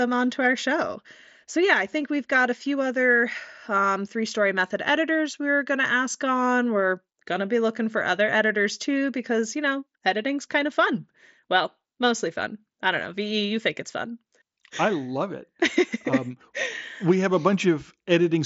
them onto our show so yeah, I think we've got a few other um, three story method editors we are going to ask on. We're going to be looking for other editors too because, you know, editing's kind of fun. Well, mostly fun. I don't know. VE, you think it's fun. I love it. um, we have a bunch of editing